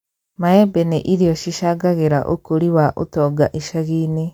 Maembe nĩ irio cicangagĩra ũkũrĩ wa ũtonga icagi-inĩ